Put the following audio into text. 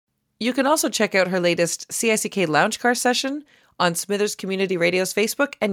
You can also check out her latest CICK Lounge Car session on Smithers Community Radio's Facebook and